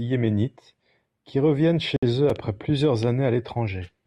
yéménites, qui reviennent chez eux après plusieurs années à l'étranger.